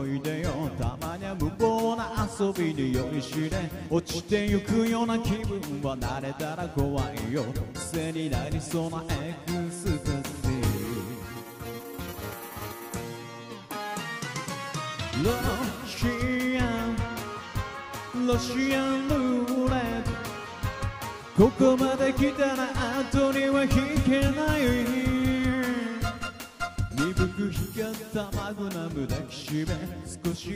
いでよたまには無謀な遊びに酔いしれ落ちてゆくような気分は慣れたら怖いよ癖になりそうなエクスタシーロシアンロシアンルーレットここまで来たら後には引けないとく光ったマグナム抱きしめ少し